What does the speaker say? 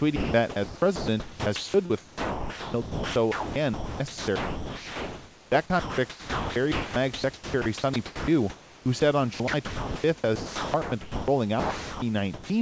tweeting that as president, he has stood with farmers and he'll do so again if necessary next year. That contradicts commentary from Ag Secretary Sonny Perdue, who said on July 25th, as the department was rolling out 2019